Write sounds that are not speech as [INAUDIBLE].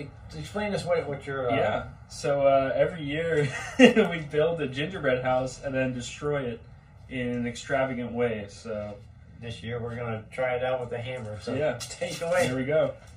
explain this what, what your... Uh... Yeah, so uh, every year [LAUGHS] we build a gingerbread house and then destroy it in an extravagant way, so... This year we're going to try it out with a hammer, so yeah. take away. Here we go.